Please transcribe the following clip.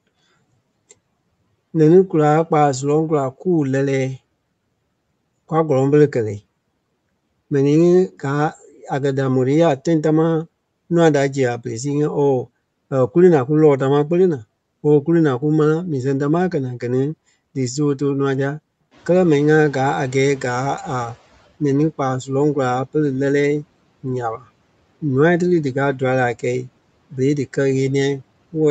Nɛni kulaa kpaa surɔŋ kula kuu lɛ́lɛɛ. Kwa gɔ́lɔŋ pere kɛ̀ le? Mɛni ŋí gáa a kɛ̀ da mó ti ya tãi tamaa nûa da ziɣe a pere sii ŋí or ku lí naa kú lɔ́ɔ támaa kpele naa oo ku lí naa kú mãna mii sɛŋ támaa a kɛ̀ naa gɛ ni dí su tòo nûa dia. Kɛ́lɛ mɛni ŋa gaa a gɛɛ gáa a nɛni kpa surɔŋ kulaa pɛ́lɛ lɛ́lɛɛ nya ɓa ǹûai ti ni díkaa dûa laa kɛ̂i berei dí kɛ ɣeniɛi púɔɔ